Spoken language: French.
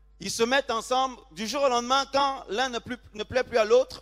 ils se mettent ensemble. Du jour au lendemain, quand l'un ne, plaît plus à l'autre,